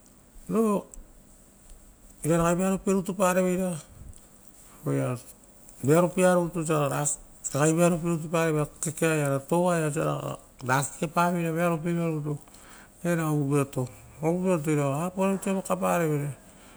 Roira ragai vearopie rutu paroveira roia vearopiea rutu, ro vearopiea rutu, vosia ragai vearopie rutu pareveira kekeaia ora touaia vosia ra kekepareira vearopie vira rutu era ovuveoto. Ovuveoto ira uvarovu rutu vokapa revere